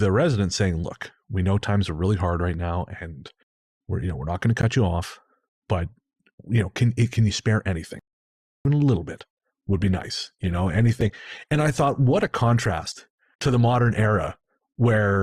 the resident saying look we know times are really hard right now and we're you know we're not going to cut you off but you know can can you spare anything even a little bit would be nice, you know, anything. And I thought, what a contrast to the modern era where,